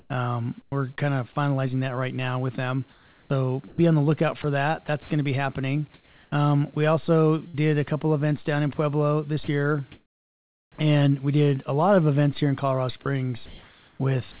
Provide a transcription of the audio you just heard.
Um, we're kind of finalizing that right now with them. So be on the lookout for that. That's going to be happening. Um, we also did a couple events down in Pueblo this year, and we did a lot of events here in Colorado Springs with